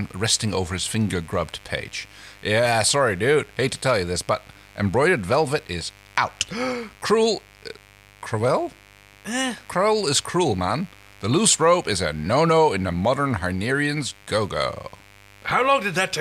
resting over his finger grubbed page. Yeah, sorry, dude. Hate to tell you this, but embroidered velvet is out. cruel. Uh, cruel? Eh. Cruel is cruel, man. The loose rope is a no no in the modern Hynerian's go go. How long did that